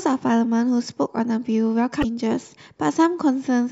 of Parliament who spoke on the bill welcomed changes but some concerns